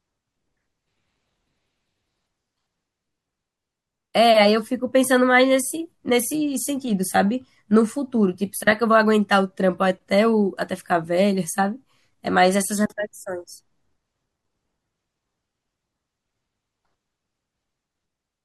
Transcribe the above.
é, aí eu fico pensando mais nesse, nesse sentido, sabe? No futuro, tipo, será que eu vou aguentar o trampo até, o, até ficar velha, sabe? É mais essas reflexões.